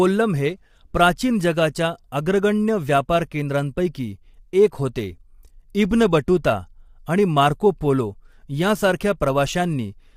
कोल्लम हे प्राचीन जगाच्या अग्रगण्य व्यापार केंद्रांपैकी एक होते, इब्न बटूता आणि मार्को पोलो यांसारख्या प्रवाश्यांनी